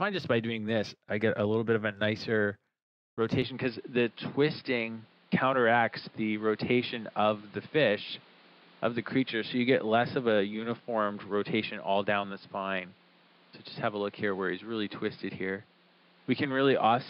find just by doing this, I get a little bit of a nicer rotation because the twisting counteracts the rotation of the fish, of the creature. So you get less of a uniformed rotation all down the spine. So just have a look here where he's really twisted here. We can really offset